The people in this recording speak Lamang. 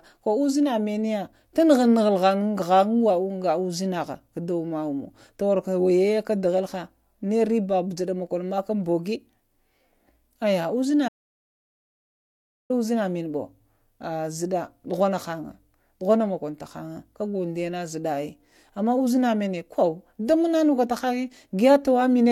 ko uznaka maniya tuŋughuovo ghnga uzənhaha, tawaraka yoyə yayaka dhəlha, nə reɓa ɓujuɗo mokona ɓogo, əhya uzəna uzəna maŋ ɓo dəvonahaŋ, ɗuvonə mokono tahaŋ, kagolo ɗəy na əɓ zuɓa əɓ, amna uzəna manə kwo, damana nuwake tahaŋyə, ah towa mənə